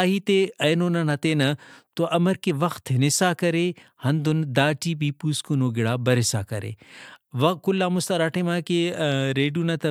ہیتے اینو ننا تینا تو امر کہ وخت ہنسا کرے ہندن داٹی بھی پوسکنو گڑا برسا کرے۔ وا کل آن مُست ہرا ٹائماکہ ریڈیو نا